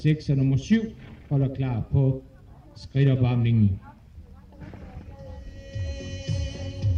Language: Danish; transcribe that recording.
6 og nummer 7 holder klar på skridtopvarmningen.